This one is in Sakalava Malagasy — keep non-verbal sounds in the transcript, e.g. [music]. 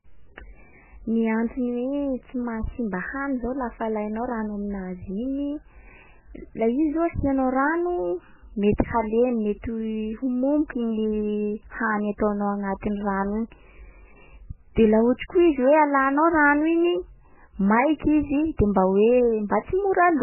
[hesitation] Ny antony hoe tsy mahasimba hany zao lafa alainao rano aminazy igny, l- laha i zao asianao rano, mety halemy, mety hi- ho monky igny hany ataonao agnatin’ny rano iny. De laha ohatry koa izy hoe alanao rano iny, maiky izy de mba hoe- mba tsy mora